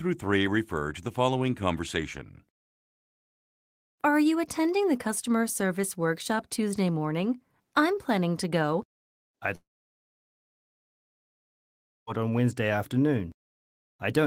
through 3 refer to the following conversation. Are you attending the customer service workshop Tuesday morning? I'm planning to go. I'd on Wednesday afternoon. I don't